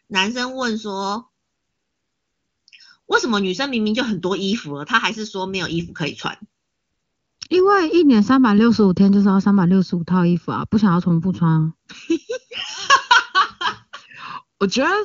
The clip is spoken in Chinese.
男生问说，为什么女生明明就很多衣服了，她还是说没有衣服可以穿？因为一年三百六十五天就是要三百六十五套衣服啊，不想要重复穿啊。我觉得